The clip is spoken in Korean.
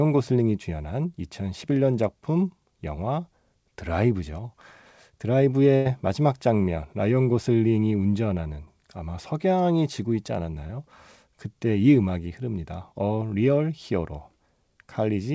고슬링이 주연한 2011년 작품 영화 드라이브죠. 드라이브의 마지막 장면, 라이언 고슬링이 운전하는 아마 석양이 지고 있지 않았나요? 그때 이 음악이 흐릅니다. 어 리얼 히어로, 칼리지